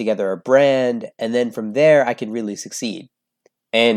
together a brand, and then from there I can really succeed and